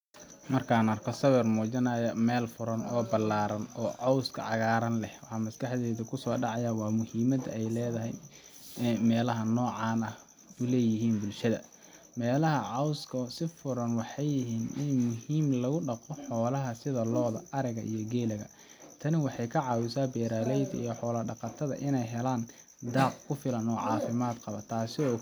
Marka aan arko sawir muujinaya meel furan oo ballaaran oo cawska cagaaran leh, waxa maskaxdayda ku soo dhacaya muhiimadda ay meelaha noocan ah u leeyihiin bulshada. Meelaha cawska leh ee furan waxay yihiin il muhiim ah oo lagu dhaqo xoolaha sida lo’da, ariga, iyo geelka. Tani waxay ka caawisaa beeralayda iyo xoolo-dhaqatada inay helaan daaq ku filan oo caafimaad qaba, taasoo